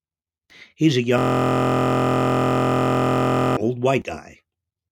He's a young old white guy.